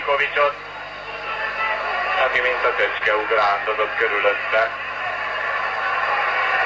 Bujkovicsot, aki mint a töcske ugrándozott körülötte.